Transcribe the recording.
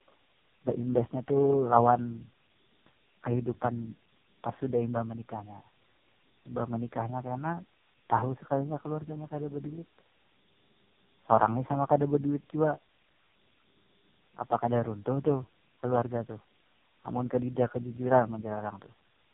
beimbasnya tu lawan kahidupan pas sudah imbah menikahnya, imbah manikahnya kena tahu sekalinya keluarganya kada beduit, sorang ni sama kada beduit jua apa kada runtuh tuh kaluarga tuh, amun kadida kajujuran mun jar orang tu,